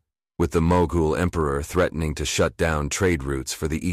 with the Mughal emperor threatening to shut down trade routes for the East